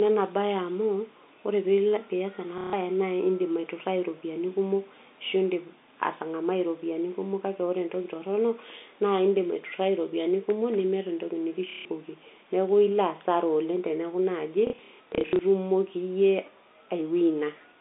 enabae amu ore pilo pias ena bae naindim aiturai iropiyiani kumok, ashu indim atangamai ropiyiani kumok ,kake ore entoki toronok na indim aiminie ropiyiani inonok nemeeta entoki nikishukoki, neaku ilo asara along teneaku itutumoki iyie ai wina